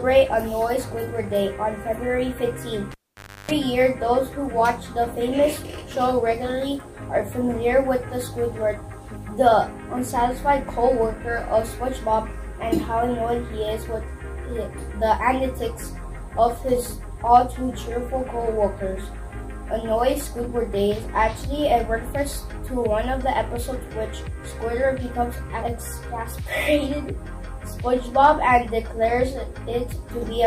Annoy Squidward Day on February 15. year, those who watch the famous show regularly are familiar with the Squidward, the unsatisfied co-worker of SpongeBob and how annoyed he is with the antics of his all too cheerful co-workers. Annoy Squidward Day is actually a reference to one of the episodes which Squidward becomes exasperated SpongeBob and declares it to be a